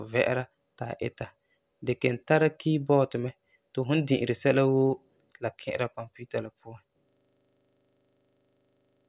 vɛ'ɛra ti a ita. Di kelum tara keyboard mɛ ti fum n bi'iri sɛla woo, la ki'ira computer la puan.